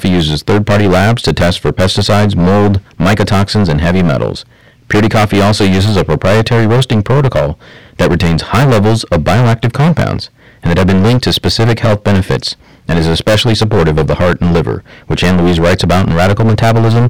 uses third party labs to test for pesticides, mold, mycotoxins, and heavy metals. Purity Coffee also uses a proprietary roasting protocol that retains high levels of bioactive compounds and that have been linked to specific health benefits and is especially supportive of the heart and liver, which Ann Louise writes about in Radical Metabolism